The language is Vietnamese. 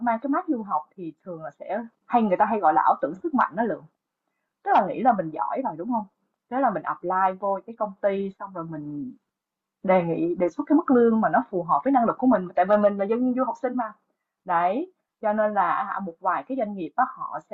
mang cái mác du học thì thường là sẽ hay người ta hay gọi là ảo tưởng sức mạnh đó Lượng. Tức là nghĩ là mình giỏi rồi đúng không? Thế là mình apply vô cái công ty xong rồi mình Đề nghị đề xuất cái mức lương mà nó phù hợp với năng lực của mình, tại vì mình là dân du học sinh mà. Đấy, cho nên là một vài cái doanh nghiệp đó họ